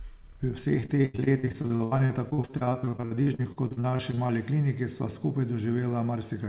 V vseh teh letih sodelovanja, tako v Teatru Paradižnik kot v Naši mali kliniki sva skupaj doživela marsikaj.